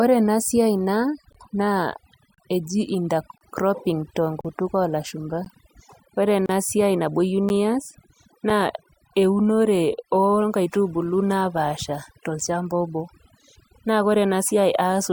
Ore ena siai naa naa eji intercropping te nkutuk olashumba, ore ena siai nabo iyeu nias naa eunore o nkaitubulu napaasha tolchamba obo. Na ore ena siai aas